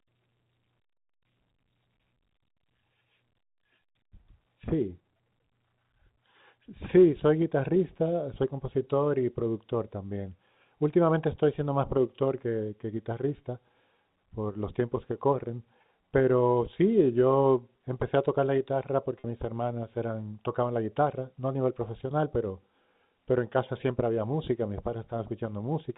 Sí, sí, soy guitarrista, soy compositor y productor también. Últimamente estoy siendo más productor que, que guitarrista por los tiempos que corren, pero sí, yo empecé a tocar la guitarra porque mis hermanas eran, tocaban la guitarra, no a nivel profesional, pero Pero en casa siempre había música, mis padres estaban escuchando música,